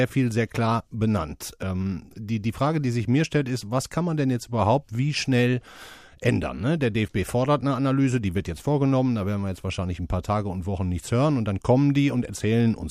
viel, sehr klar benannt. Ähm, die, die Frage, die sich mir stellt, ist, was kann man denn jetzt überhaupt, wie schnell ändern. Ne? Der DFB fordert eine Analyse, die wird jetzt vorgenommen, da werden wir jetzt wahrscheinlich ein paar Tage und Wochen nichts hören und dann kommen die und erzählen uns